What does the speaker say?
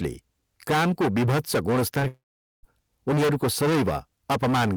कामको विभत्स गुणस्तरका उनीहरूको सदैव अपमान